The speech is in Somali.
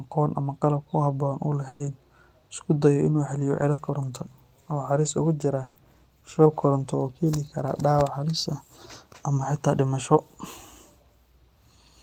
aqoon ama qalab ku habboon u lahayn uu isku dayo in uu xalliyo cilad koronto, wuxuu halis ugu jiraa shoog koronto oo keeni kara dhaawac halis ah ama xitaa dhimasho.